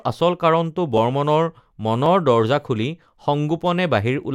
আচল কাৰণটো বৰ্মনৰ মনৰ দৰজা খুলি সংগোপনে বাহিৰ